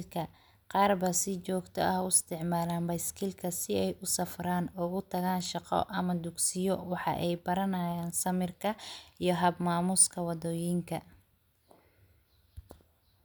qarba si jogta ah uu isticmalan bayskilka si ay usafran, ugutagan shaqo ama dugsiyo waxa ay baranayan samirka iyo hab mamuska wadoyinka.